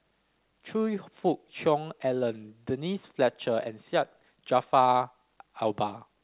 Choe Fook Cheong Alan Denise Fletcher and Syed Jaafar Albar